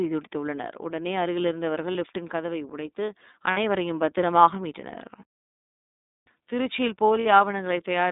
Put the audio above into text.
துடித்துள்ளனர் உடனே அருகில் இருந்தவர்கள் லிப்டின் கதவை உடைத்து அனைவரையும் பத்திரமாக மீட்டனர் திருச்சியில் போலி ஆவணங்களை தயாரித்து